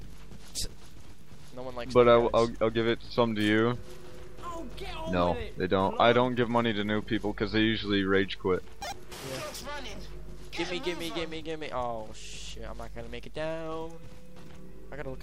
No one likes. But I'll, I'll, I'll give it some to you. Oh, no, they don't. I don't give money to new people because they usually rage quit. Gimme, gimme, gimme, gimme. Oh, shit. I'm not gonna make it down. I gotta look